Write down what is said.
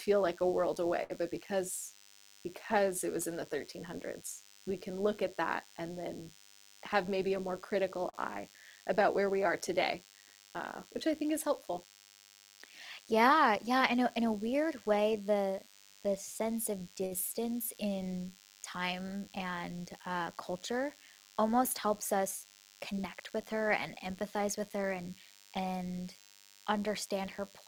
feel like a world away, but because because it was in the 1300s, we can look at that and then have maybe a more critical eye about where we are today, uh, which I think is helpful. Yeah, yeah, in a in a weird way, the the sense of distance in time and uh, culture almost helps us connect with her and empathize with her and and understand her